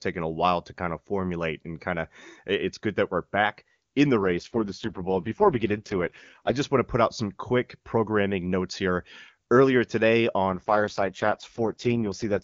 taken a while to kind of formulate, and kind of it's good that we're back in the race for the Super Bowl. And before we get into it, I just want to put out some quick programming notes here. Earlier today on Fireside Chats 14, you'll see that's